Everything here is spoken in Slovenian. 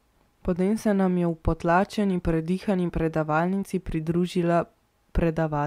Potem se nam je v potlačeni, predihani predavalnici pridružila